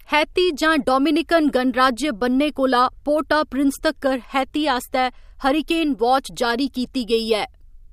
Haiti जां Dominican गणराज्य ब'न्नै कोला पोर्ट आ प्रिंस तक्कर हैती आस्तै हरिकेन वाच जारी कीती गेई ऐ।